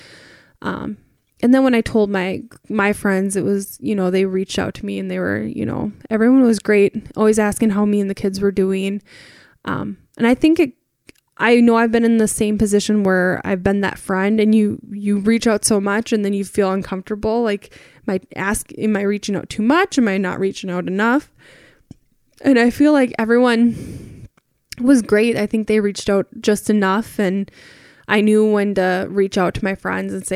Um, and then when I told my, my friends, it was, you know, they reached out to me and they were, you know, everyone was great. Always asking how me and the kids were doing. Um, and I think it, I know I've been in the same position where I've been that friend and you you reach out so much and then you feel uncomfortable like Am I ask am I reaching out too much? Am I not reaching out enough? And I feel like everyone was great. I think they reached out just enough and I knew when to reach out to my friends and